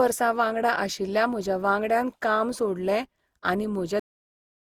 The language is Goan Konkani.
वर्सां वांगडा आशिल्ल्या म्हज्या वांगड्यान काम सोडलें आनी म्हज्या